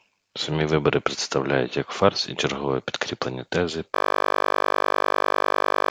Самі вибори представляють як фарс і чергове підкріплення тези